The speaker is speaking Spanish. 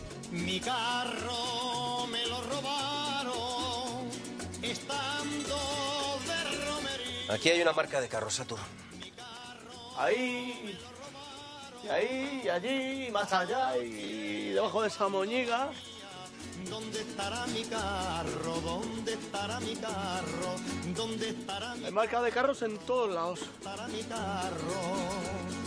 Mi carro me lo robaron estando de romería. Aquí hay una marca de carro, Satur. Ahí, y ahí, y allí, más allá, y debajo de esa moñiga. ¿Dónde estará mi carro? ¿Dónde estará mi carro? ¿Dónde estará mi Hay marca de carros en todos lados. ¿Dónde estará mi carro?